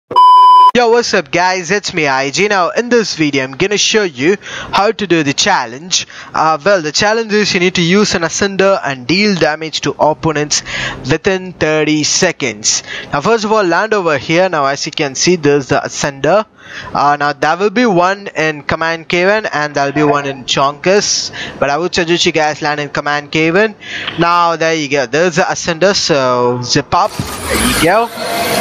Yo what's up guys it's me IG now in this video I'm gonna show you how to do the challenge uh, well the challenge is you need to use an ascender and deal damage to opponents within 30 seconds now first of all land over here now as you can see there's the ascender uh, now there will be one in Command Cavern and there'll be one in Chonker's but I would suggest you guys land in Command Cavern now there you go there's the ascender so zip up there you go